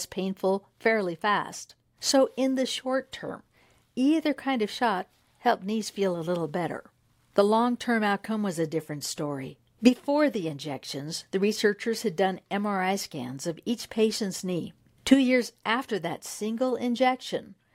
painful fairly fast. So, in the short term, either kind of shot helped knees feel a little better. The long term outcome was a different story. Before the injections, the researchers had done MRI scans of each patient's knee. Two years after that single injection,